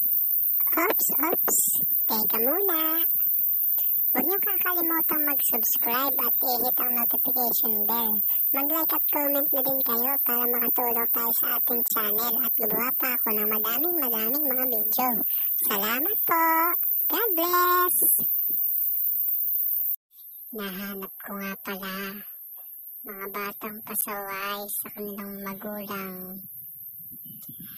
Oops, oops, teka muna. Huwag niyo kakalimutang mag-subscribe at i-hit ang notification bell. Mag-like at comment na din kayo para makatulong tayo sa ating channel at gumawa pa ako ng madaming madaming mga video. Salamat po! God bless! Nahanap ko nga pala mga batang pasaway sa kanilang magulang.